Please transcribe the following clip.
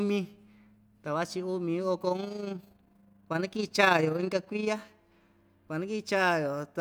kumi ta vachi uu mii oko uꞌun kuanakiꞌin chaa‑yo inka kuiya kuanakiꞌin chaa‑yo t